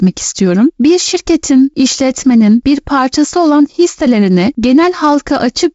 istiyorum. Bir şirketin, işletmenin bir parçası olan hisselerini genel halka açık